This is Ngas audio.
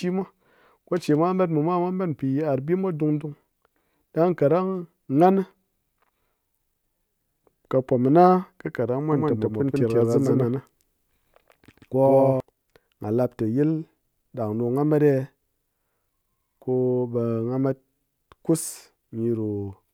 mwa goche mwa mat mɨmwa mwa mat npi yit'ar bi mwa dungdung ɗang káɗang ghan ka po mɨna ké káɗang mwa té mwa pɨn ter kɨ zem ghán ko gha lap té yil ɗand ɗo gha met ɗi eh, ko ɓe gha mat kus nyi ɗo